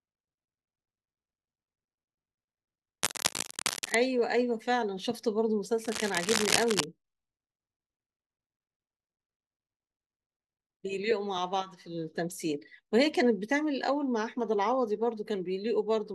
أيوة أيوة فعلا شفت برضو مسلسل كان عاجبني قوي بيليقوا مع بعض في التمثيل وهي كانت بتعمل الأول مع أحمد العوضي برضو كان بيليقوا برضو